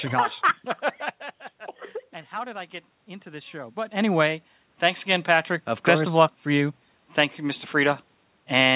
and how did I get into this show? But anyway, Thanks again, Patrick. Of course. Best of luck for you. Thank you, Mr. Frida. And